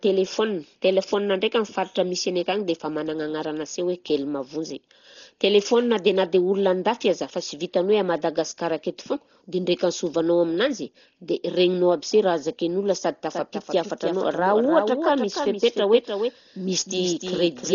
telefaonina, telefaonina ndraika any amin'ny faritra misy anay akagny dia efa manana anarana si hoe kely mahavonjy, telefaonina dia na dia olona an-dafy aza fa sy vitany hoe a Madagasikara aketo foagna dia ndraika ansovanao aminanzy dia regninao aby se raha zakain'olona sady tafampity hafatranao raha ohatra ka misy fepetra hoe misy ti- crédit